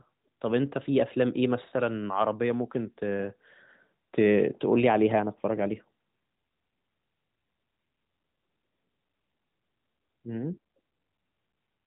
طب انت في افلام ايه مثلا عربية ممكن ت... ت... تقولي عليها انا اتفرج عليها امم